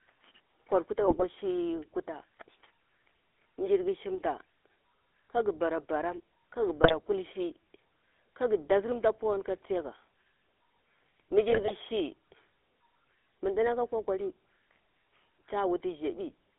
ga kwa shi kata ma jirkha shimta kagha bara baram kagha bara kalshi kaga dagurumta puwani ka tsiyaga, ma jirkha shiu mdana ka kokari ta wutu thaɓi